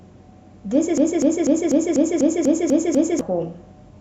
this is home